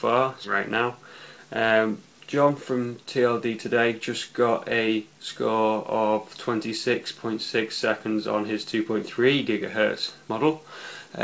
far, right now. Um, John from TLD today just got a score of 26.6 seconds on his 2.3 gigahertz model,